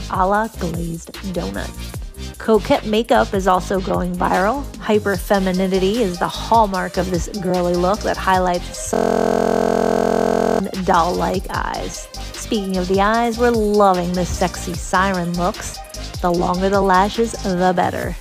a la glazed donut. Coquette makeup is also going viral. Hyper femininity is the hallmark of this girly look that highlights soft, and doll like eyes. Speaking of the eyes, we're loving the sexy siren looks. The longer the lashes, the better.